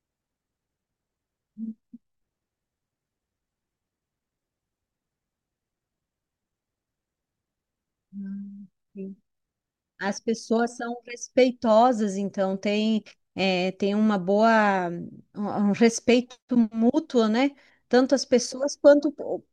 Uhum. Sim. As pessoas são respeitosas, então tem, é, tem uma boa, um um respeito mútuo, né? Tanto as pessoas quanto, o-